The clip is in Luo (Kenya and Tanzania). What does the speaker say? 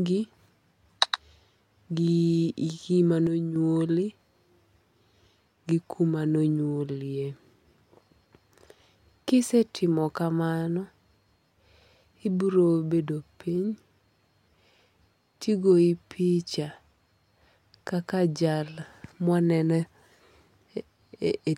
gi hiki manonyuoli, gi kuma nonyuolie. Kisetimo kamano ibiro bedo piny tigoyi picha kaka jal ma wanene e